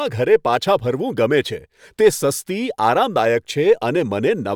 ઘરે પાછા ફરવું ગમે છે. તે સસ્તી, આરામદાયક છે અને મને